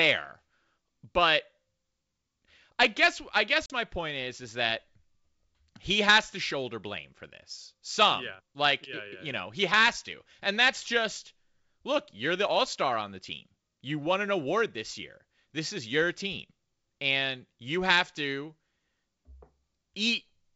there. But I guess I guess my point is is that he has to shoulder blame for this. Some like you know, he has to. And that's just look, you're the all star on the team. You won an award this year. This is your team. And you have to eat